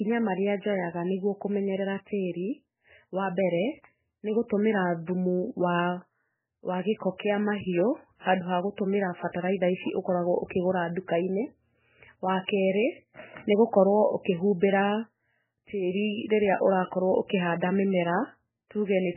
Makinya marĩa njoyaga nĩ guo kũmenyerera tĩĩri, wa mbere, nĩ gũtũmĩra thumu wa gĩko kĩa mahiũ handũ ha gũtũmĩra bataraitha ici ũkoragwo ũkĩgũra nduka-inĩ, wa kerĩ, nĩ gũkorwo ũkĩhumbĩra tĩĩri rĩrĩa ũrakorwo ũkĩhanda mĩmera, tuge nĩ